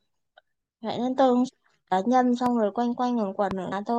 Vậy nên tôi cũng cá nhân xong rồi quanh quanh quẩn quẩn ở nhà